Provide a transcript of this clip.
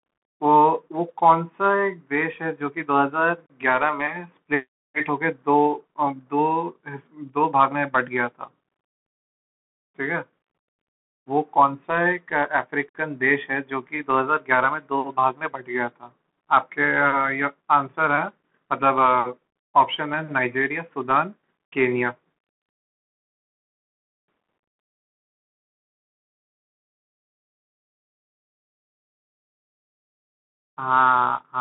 वो वो कौन सा एक देश है जो कि 2011 में स्प्लिट होके दो अ, दो हिस- दो भाग में बट गया था ठीक है वो कौन सा एक अफ्रीकन देश है जो कि 2011 में दो भाग में बट गया था आपके अ, ये आंसर है मतलब ऑप्शन है नाइजेरिया सूडान केनिया हाँ